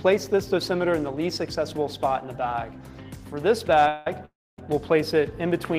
place this dosimeter in the least accessible spot in the bag. For this bag, we'll place it in between